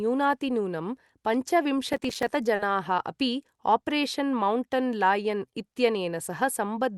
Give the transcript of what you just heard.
न्यूनातिन्यूनं पञ्चविंशतिशत जनाः अपि ऑपरेशन् माउण्टन् लायन इत्यनेन सह सम्बद्धाः